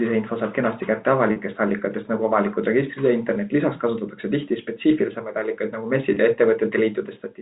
üldise info saab kenasti kätte avalikest allikatest nagu avalikud registrid ja internet, lisaks kasutatakse tihti spetsiifilisemaid allikaid nagu messid ja ettevõtete liitude